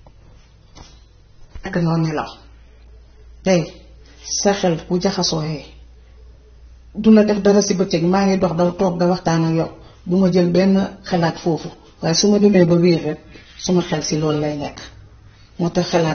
Aka moo am nelaw. Tay sa xel, bu jaxasoohee du la def dara si bëccëg, maa ngi toog da waxtaan ak yaw, duma jël benn xalaat foofu waaye su ma demee ba wéet rekk sama xel si lool lay nekk. Moo tax xalaat